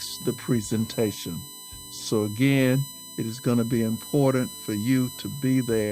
the presentation. So, again, it is going to be important for you to be there